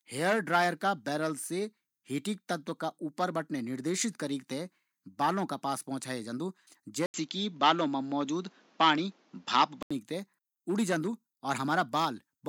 नौजल का माध्यम सी अगने जांदु जु कि हमारा गीला बालो सी पाणी ते भाप बनाई क साफ